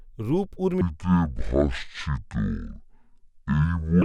রূপঊর্মিতে ভাসছি তোর। এই বলে